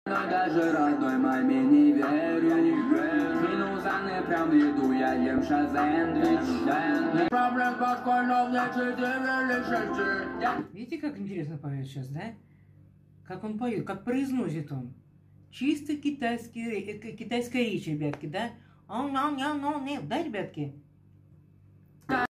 Но даже родной маме не верю, не Минусаны прям в я ем шазэндвич Проблем по школьному в 4 или 6 Видите, как интересно поет сейчас, да? Как он поет, как произносит он. Чисто китайский, э, китайская речь, ребятки, да? Он, он, он, он, да, ребятки?